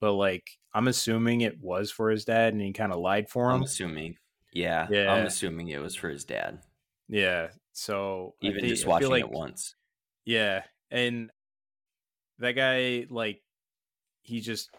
but like I'm assuming it was for his dad, and he kind of lied for him. I'm assuming yeah, yeah. I'm assuming it was for his dad. Yeah. So even think, just watching like, it once. Yeah, and that guy like he just